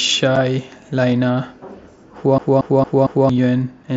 Aisyah Lyana Hwang Yuan